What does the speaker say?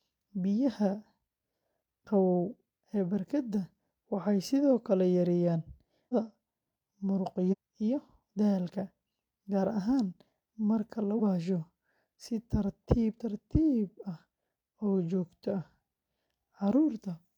Biyaha qabow ee barkadda waxay sidoo kale yareeyaan muruqyada iyo daalka, gaar ahaan marka lagu dabaasho si tartiib tartiib ah oo joogto ah. Caruurta